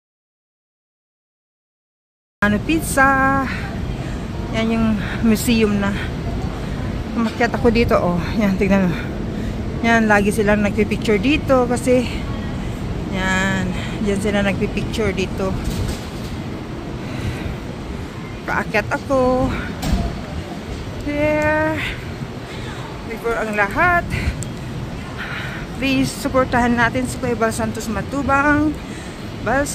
Paisano Pizza. Yan yung museum na umakyat ako dito oh yan tignan mo yan, lagi silang nagpipicture dito kasi yan, diyan sila nagpipicture dito. Paakyat ako. There. Before ang lahat, please supportahan natin si Kuya Santos Matubang, Bal